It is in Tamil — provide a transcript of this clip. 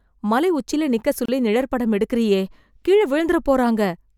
மலை உச்சில நிக்க சொல்லி நிழற்படம் எடுக்குறியே, கீழ விழுந்துறப் போறாங்க.